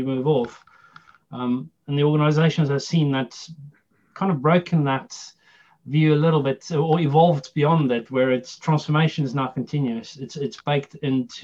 move off. Um, and the organizations I've seen that's kind of broken that view a little bit or evolved beyond it, where it's transformation is now continuous. It's, it's baked into